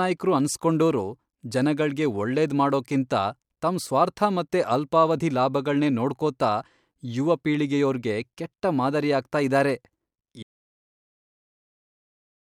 ಜನನಾಯಕ್ರು ಅನ್ಸ್ಕೊಂಡೋರು ಜನಗಳ್ಗೆ ಒಳ್ಳೇದ್ ಮಾಡೋಕ್ಕಿಂತ ತಮ್ ಸ್ವಾರ್ಥ ಮತ್ತೆ ಅಲ್ಪಾವಧಿ ಲಾಭಗಳ್ನೇ ನೋಡ್ಕೊತಾ ಯುವಪೀಳಿಗೆಯೋರ್ಗೆ ಕೆಟ್ಟ ಮಾದರಿಯಾಗ್ತಾ ಇದಾರೆ, ಇಲ್ಲ